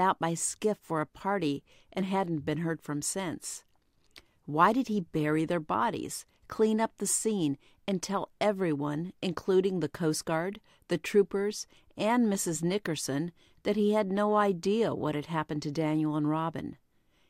out by skiff for a party and hadn't been heard from since? Why did he bury their bodies, clean up the scene, and tell everyone, including the Coast Guard, the troopers, and Mrs. Nickerson, that he had no idea what had happened to Daniel and Robin?